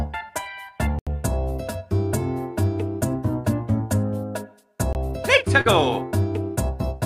Let's go!